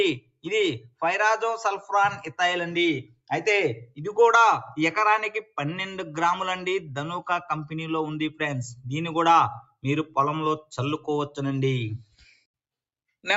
ఇది ఫైరాజో సల్ఫ్రాన్ ఇథైల్ అండి అయితే ఇది కూడా ఎకరానికి పన్నెండు గ్రాములండి ధనుక కంపెనీలో ఉంది ఫ్రెండ్స్ దీన్ని కూడా మీరు పొలంలో చల్లుకోవచ్చునండి